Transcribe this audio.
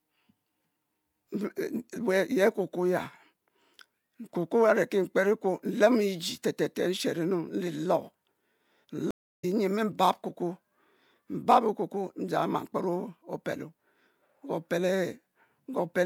enh ye cocoa ya, cocoa a're ki mkper ekuo, nlemo iji letele nshero nu nlolo, ye nyi nmi bab cocoa, bubabab cocoa ndzang nma kper opelor nquo pelehe nquo pe